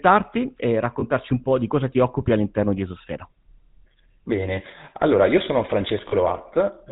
presentarti e raccontarci un po' di cosa ti occupi all'interno di Esosfera. Bene, allora io sono Francesco Loat,